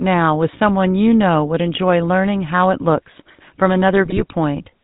now with someone you know would enjoy learning how it looks from another viewpoint.